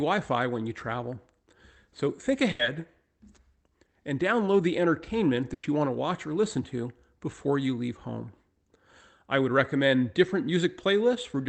Wi Fi when you travel. So think ahead and download the entertainment that you want to watch or listen to before you leave home. I would recommend different music playlists for